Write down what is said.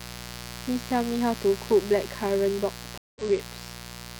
Please Tell Me How to Cook Blackcurrant Pork Ribs